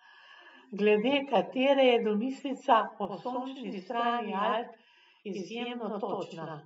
Glede katere je domislica o sončni strani Alp izjemno točna.